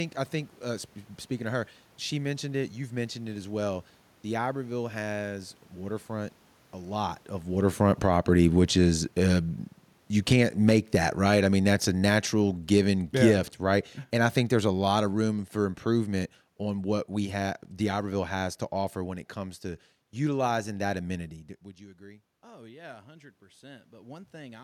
think i think uh, speaking of her she mentioned it you've mentioned it as well D'Iberville has waterfront a lot of waterfront property, which is uh, you can't make that right. I mean, that's a natural given yeah. gift, right? And I think there's a lot of room for improvement on what we have, D'Iberville has to offer when it comes to utilizing that amenity. Would you agree? Oh yeah, hundred percent. But one thing I